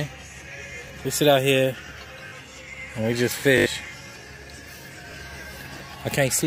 We sit out here and we just fish. I can't see